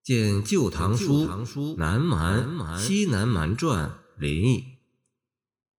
见《旧唐书·南蛮西南蛮传》林异。